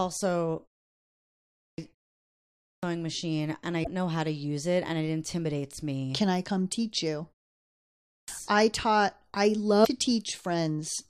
also I sewing machine and know how to use it and it intimidates me. Can I come teach you? I taught I love to teach friends